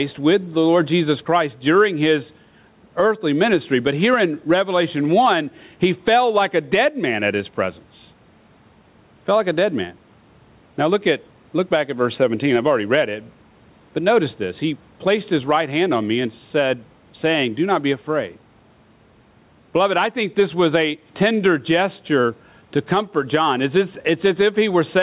with the Lord Jesus Christ during his earthly ministry. But here in Revelation 1, he fell like a dead man at his presence. Fell like a dead man. Now look at look back at verse 17. I've already read it, but notice this. He placed his right hand on me and said, saying, Do not be afraid. Beloved, I think this was a tender gesture to comfort John. It's, as, it's as if he were